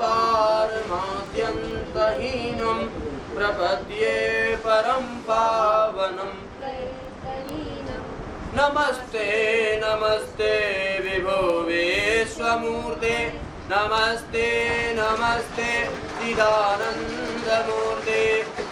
तमापारमाद्यन्तहीनं प्रपद्ये परं पावनम् नमस्ते नमस्ते विभो विश्वमूर्ते नमस्ते नमस्ते चिदानन्दमूर्ते